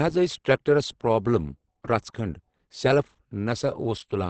حض ٲسۍ tractors problem رژھ کھنٛڈ سٮ۪لف نہ سا اوس تُلان